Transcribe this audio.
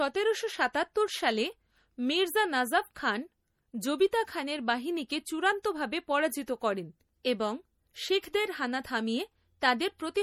সতেরোশো সাতাত্তর সালে মির্জা নাজাফ খান জবিতা খানের বাহিনীকে চূড়ান্তভাবে পরাজিত করেন এবং শিখদের হানা থামিয়ে তাদের প্রতিহত